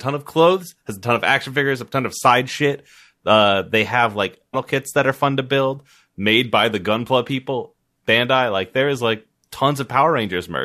ton of clothes, has a ton of action figures, a ton of side shit. Uh, they have like model kits that are fun to build, made by the Gunpla people, Bandai. Like there is like tons of Power Rangers